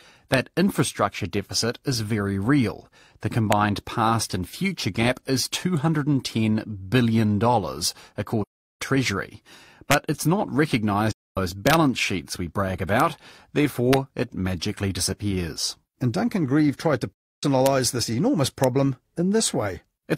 That infrastructure deficit is very real. The combined past and future gap is $210 billion, according Treasury. But it's not recognised those balance sheets we brag about, therefore, it magically disappears. And Duncan Grieve tried to personalise this enormous problem in this way. It's